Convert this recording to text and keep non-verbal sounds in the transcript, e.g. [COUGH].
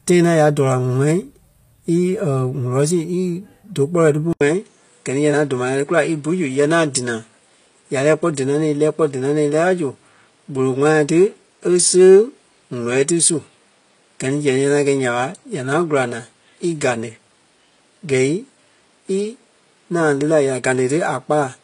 Tãi ŋaŋ ya doo la ŋɔŋ ŋa í [HESITATION] wulɔ si í dou kpɔ́lɔɔ ti pú mai, gɛ ni ya ŋaŋ duma laa ti kula í bu su yɛ ŋaŋ dinaŋ. Ya lɛ́ɛ kpɔ́ dinaŋ-nii í lɛ́ɛ kpɔ́ dinaŋ-nii e lɛ́ɛ la zu gboloi ŋwana ti é sẽŋ ŋ̀úlɔi ti su. Gɛ ni zɛŋ ya ŋaŋ gɛ̀i nya ɓa, ya ŋaŋ gula naa í galêŋ. Gɛ̂i í ŋaŋ lí la ya galêŋ ti a kpala